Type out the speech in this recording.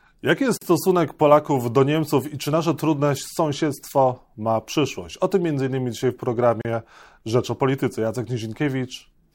Jaki jest stosunek Polaków do Niemców i czy nasze trudne sąsiedztwo ma przyszłość? O tym m.in. dzisiaj w programie Rzecz o Polityce. Jacek Nizinkiewicz,